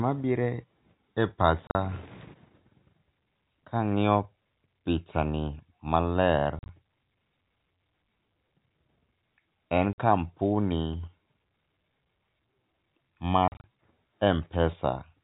Gimabire pacha kang'iyo pichani maler en kampuni mar mpesa.